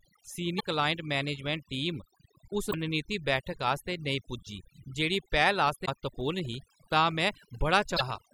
Senior client management team उस रणनीति बैठक आस्तै नेईं पुज्जी जेह्ड़ी पै‌ह्‌ल आस्तै म्हत्तवपूर्ण ही, तां में बड़ा दा हा।